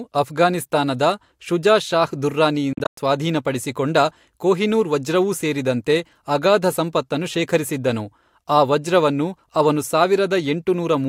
ಅಫ್ಘಾನಿಸ್ತಾನದ ಶುಜಾ ಶಾಹ್ ದುರ್ರಾನಿಯಿಂದ ಸ್ವಾಧೀನಪಡಿಸಿಕೊಂಡ ಕೊಹಿನೂರ್ ವಜ್ರವೂ ಸೇರಿದಂತೆ ಅಗಾಧ ಸಂಪತ್ತನ್ನು ಶೇಖರಿಸಿದ್ದನು, ಆ ವಜ್ರವನ್ನು ಅವನು ಸಾವಿರದ ಎಂಟುನೂರ